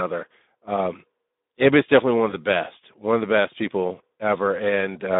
another. Um, Ibbi's definitely one of the best, one of the best people ever, and uh,